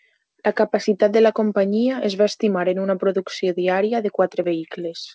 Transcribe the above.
La capacitat de la companyia es va estimar en una producció diària de quatre vehicles.